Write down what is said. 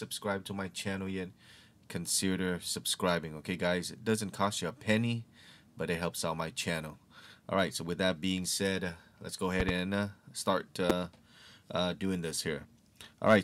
subscribed to my channel yet, consider subscribing. Okay, guys, it doesn't cost you a penny, but it helps out my channel. All right, so with that being said, uh, let's go ahead and uh, start uh, uh, doing this here. All right,